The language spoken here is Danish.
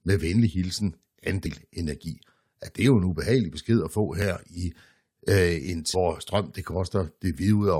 Med venlig hilsen, andel energi. At det er jo en ubehagelig besked at få her i øh, en tid, hvor strøm det koster det hvide ud af